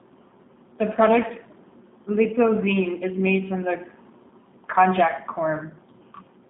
The product Lipozene is made from the konjac corm.